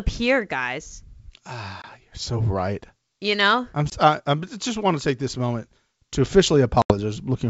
up here, guys. Ah, you're so right. You know? I'm, I, I just want to take this moment to officially apologize, looking